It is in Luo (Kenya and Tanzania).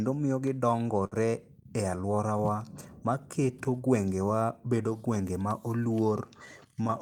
kendo miyo gidongore e alworawa. Ma keto gwengewa bedo gwenge ma oluor ma